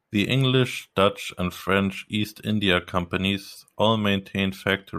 The English, Dutch and French East India companies all maintained factories